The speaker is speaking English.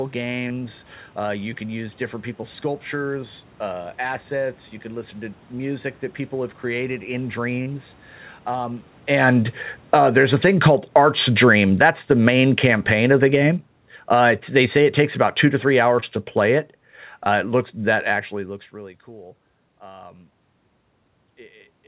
games. Uh, you can use different people's sculptures, uh, assets. You can listen to music that people have created in Dreams. Um, and uh, there's a thing called Art's Dream. That's the main campaign of the game. Uh, they say it takes about two to three hours to play it. Uh, it looks that actually looks really cool. Um, it, it,